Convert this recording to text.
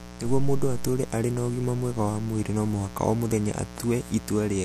Nĩguo mũndũ atũũre arĩ na ũgima mwega wa mwĩrĩ no mũhaka o mũthenya atue itua